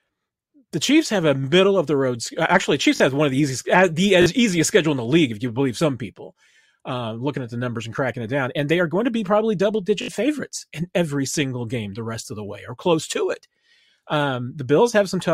the Chiefs have a middle of the road. Uh, actually, Chiefs has one of the easiest, uh, the as easiest schedule in the league, if you believe some people. Uh, looking at the numbers and cracking it down, and they are going to be probably double digit favorites in every single game the rest of the way, or close to it. Um, the Bills have some tough